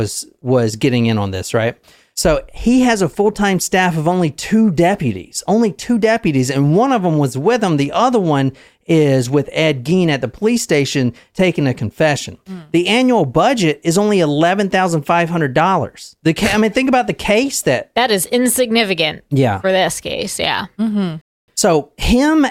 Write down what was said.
was was getting in on this, right? So he has a full time staff of only two deputies, only two deputies, and one of them was with him. The other one is with Ed Gein at the police station taking a confession. Mm. The annual budget is only eleven thousand five hundred dollars. The ca- I mean, think about the case that that is insignificant. Yeah, for this case, yeah. Mm-hmm. So him